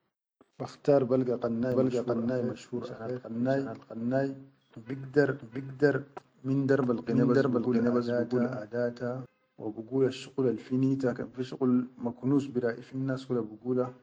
bakhtar balga kannai masshur akher finshan al kannai, bagdar min darabal kine bas bigul adata, wa bigula shuqulal fi nita kan fi shuqul makunus bi raʼi fin nas kula bigul